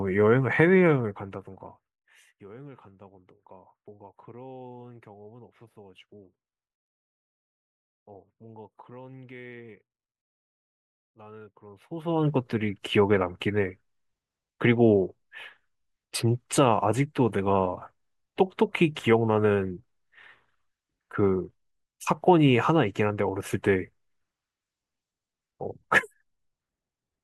여행, 해외여행을 간다던가, 여행을 간다던가, 뭔가 그런 경험은 없었어가지고, 어, 뭔가 그런 게 나는 그런 소소한 것들이 기억에 남긴 해. 그리고 진짜 아직도 내가 똑똑히 기억나는 그 사건이 하나 있긴 한데, 어렸을 때, 어,